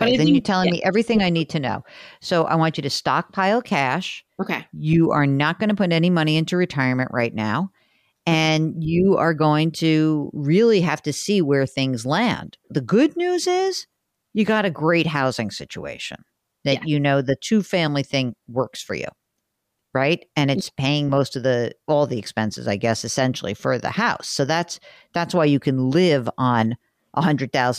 Okay, then you, are telling yeah. me everything I need to know. So I want you to stockpile cash. Okay. You are not going to put any money into retirement right now. And you are going to really have to see where things land. The good news is you got a great housing situation that yeah. you know the two family thing works for you, right? And it's paying most of the all the expenses, I guess, essentially for the house. So that's that's why you can live on a hundred thousand